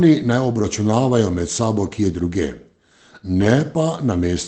naj obračunavajo med sabo kje drugje, ne pa na mestnem